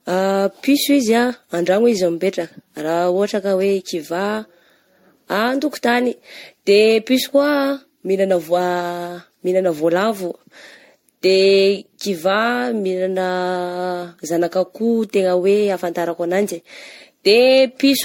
ah piso izy ah an-dragno izy mipetraka, raha ohatra ka hoe kivà an-tokotagny, de piso koa mihignana voa-a-mihignana voalavo, de i kivà mihignana zanak'akoho tegna hoe ahafantarako ananjy eh, de piso